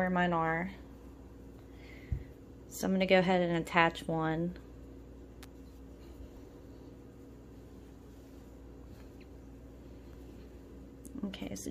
where mine are. So I'm gonna go ahead and attach one. Okay, so